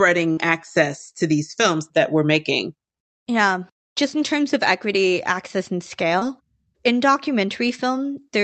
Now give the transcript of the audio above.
spreading access to these films that we're making. Yeah. Just in terms of equity, access, and scale, in documentary film,